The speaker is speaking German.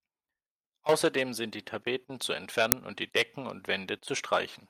Außerdem sind die Tapeten zu entfernen und die Decken und Wände zu streichen.